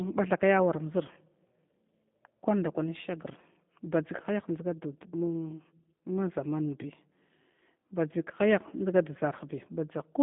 kai awa ram ʒur, kwandakwani shagr badʒi khayah dʒga dudi maʒaman bi badʒi khayh dʒgad ʒarhi